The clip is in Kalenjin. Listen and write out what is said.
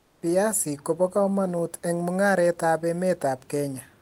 viazik ko po kamanut eng mungaret ab emet ab kenya